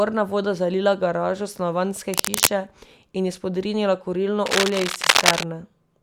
voda zalila garažo stanovanjske hiše in izpodrinila kurilno olje iz cisterne.